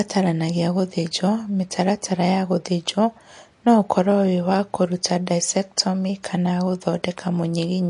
kũbatarania gũthĩnjwo, mĩtaratara ya gũthĩnjwo no ũkorwo wĩ wa na kũruta discectomy kana gũthondeka mũnyiginyigi.